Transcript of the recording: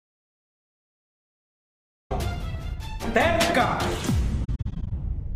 ¡Terca!